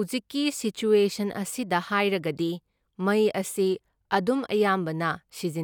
ꯍꯧꯖꯤꯛꯀꯤ ꯁꯤꯆ꯭ꯋꯦꯁꯟ ꯑꯁꯤꯗ ꯍꯥꯏꯔꯒꯗꯤ ꯃꯩ ꯑꯁꯤ ꯑꯗꯨꯝ ꯑꯌꯥꯝꯕꯅ ꯁꯤꯖꯤꯟꯅꯩ,꯫